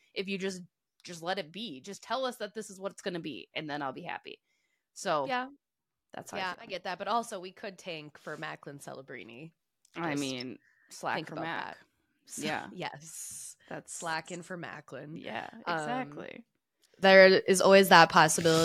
if you just just let it be. Just tell us that this is what it's going to be and then I'll be happy. So Yeah. That's how Yeah, I, I get that, but also we could tank for Macklin Celebrini. I mean, slack for Mac. That. Yeah. yes. That's slacking for Macklin. Yeah, um, exactly. Um, there is always that possibility